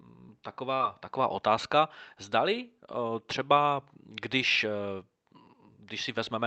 taková, taková otázka. Zdali eh, třeba, když, eh, když si vezmeme